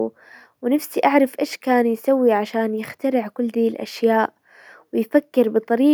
ونفسي اعرف ايش كان يسوي عشان يخترع كل دي الاشياء، ويفكر بطريقة